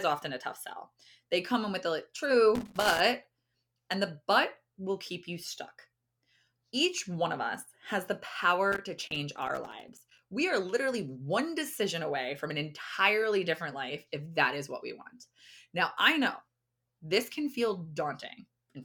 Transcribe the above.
often a tough sell. They come in with the like, true, but, and the but will keep you stuck. Each one of us has the power to change our lives. We are literally one decision away from an entirely different life if that is what we want. Now, I know this can feel daunting in